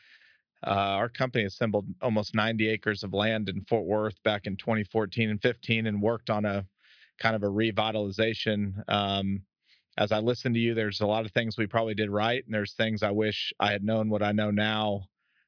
uh, our company assembled almost 90 acres of land in Fort Worth back in 2014 and 15 and worked on a kind of a revitalization. Um, as I listen to you, there's a lot of things we probably did right. And there's things I wish I had known what I know now